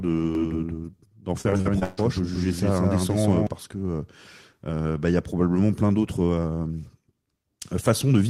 de, d'en faire une approche. On peut juger ça indécent parce que bah, il y a probablement plein d'autres façon de vivre